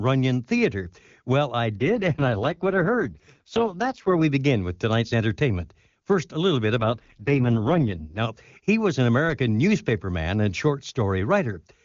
Runyon Theater. Well, I did, and I like what I heard. So that's where we begin with tonight's entertainment. First, a little bit about Damon Runyon. Now, he was an American newspaperman and short story writer.